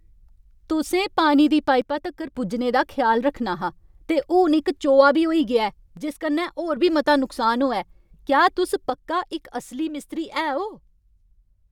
तुसें पानी दी पाइपा तक्कर पुज्जने दा ख्याल रक्खना हा, ते हून इक चोआऽ बी होई गेआ ऐ जिस कन्नै होर बी मता नुकसान होआ ऐ! क्या तुस पक्का इक असली मिस्त्री है ओ?